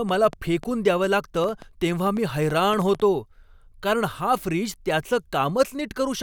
मला फेकून द्यावं लागतं तेव्हा मी हैराण होतो, कारण हा फ्रीज त्याचं कामच नीट करू